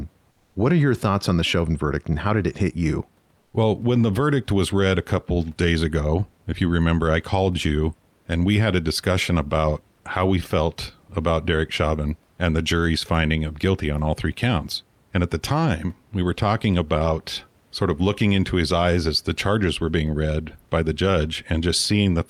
What are your thoughts on the Chauvin verdict and how did it hit you? Well, when the verdict was read a couple days ago, if you remember, I called you and we had a discussion about how we felt about Derek Chauvin and the jury's finding of guilty on all three counts. And at the time, we were talking about sort of looking into his eyes as the charges were being read by the judge and just seeing the